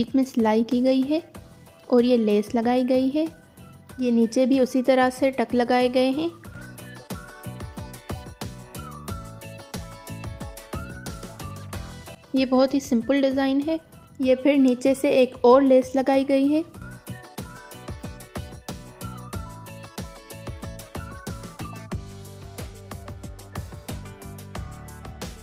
बीच में सिलाई की गई है और ये लेस लगाई गई है ये नीचे भी उसी तरह से टक लगाए गए हैं ये बहुत ही सिंपल डिज़ाइन है ये फिर नीचे से एक और लेस लगाई गई है